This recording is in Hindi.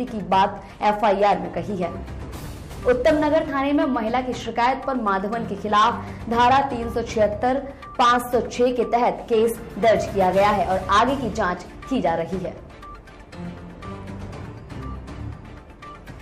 की बात एफ में कही है उत्तम नगर थाने में महिला की शिकायत पर माधवन के खिलाफ धारा तीन सौ छिहत्तर के तहत केस दर्ज किया गया है और आगे की जांच की जा रही है